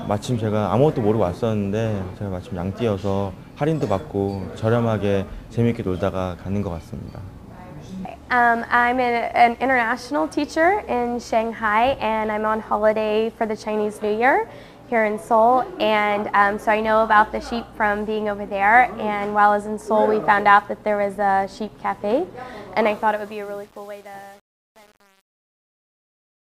마침 제가 아무것도 모르고 왔었는데 제가 마침 양띠여서 할인도 받고 저렴하게 재미있게 놀다가 가는 것 같습니다. Um, I'm an, an international teacher in Shanghai and I'm on holiday for the Chinese New Year. here in Seoul. And um, so I know about the sheep from being over there. And while I was in Seoul, we found out that there was a sheep cafe. And I thought it would be a really cool way to spend my Chinese New Year. So